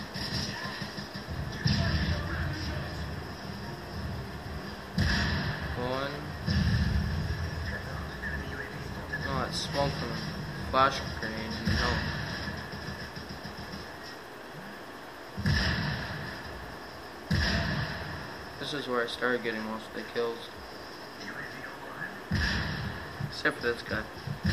One. Oh, it's smoke from a flash grenade No. This is where I started getting most of the kills. Except for this guy.